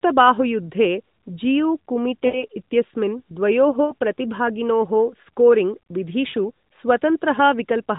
बाहुयुद्धे जियु कुमिटे इत्यस्मिन् द्वयोः प्रतिभागिनोः स्कोरिङ्ग् विधिषु स्वतन्त्रः विकल्पः